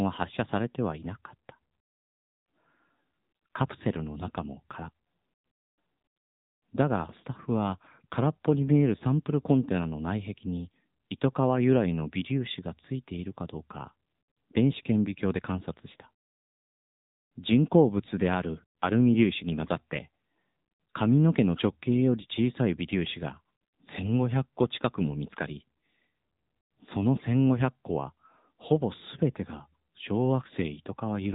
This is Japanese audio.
は発射されてはいなかった。カプセルの中も空。だが、スタッフは空っぽに見えるサンプルコンテナの内壁に糸川由来の微粒子がついているかどうか、電子顕微鏡で観察した。人工物であるアルミ粒子に混ざって、髪の毛の直径より小さい微粒子が1500個近くも見つかり、その1500個はほぼ全てが小惑星糸川由